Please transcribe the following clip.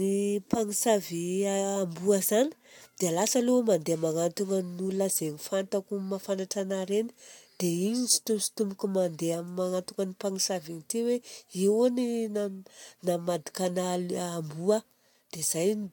mpamosavy amboa zany dia lasa aloha mandeha magnatogna ny olona zegny fantako mahafantra anahy ireny dia igny sintosintomiko mandeha magnatogna ny mpamosavy igny. Ty hoe io ny namadika anahy amboa. Dia izay!